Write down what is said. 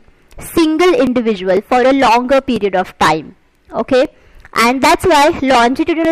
single individual for a longer period of time. Okay. And that's why longitudinal